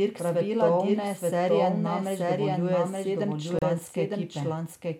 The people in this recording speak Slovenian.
Pravila dirk svetovne serije namreč dovoljujejo sedemčlanske ekipe.